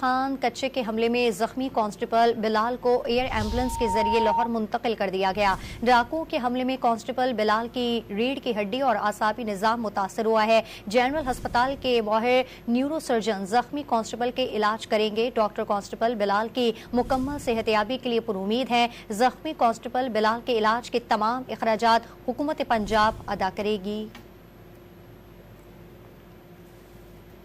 खान कच्चे के हमले में जख्मी कांस्टेबल बिलाल को एयर एम्बुलेंस के जरिए लाहौर मुंतकिल कर दिया गया डाकुओं के हमले में कांस्टेबल बिलाल की रीढ़ की हड्डी और आसाबी निज़ाम मुतासर हुआ है जनरल हस्पताल के माहिर न्यूरो सर्जन जख्मी कांस्टेबल के इलाज करेंगे डॉक्टर कांस्टेबल बिलाल की मुकम्मल सेहतियाबी के लिए पुरुद है जख्मी कांस्टेबल बिलाल के इलाज के तमाम अखराज हुकूमत पंजाब अदा करेगी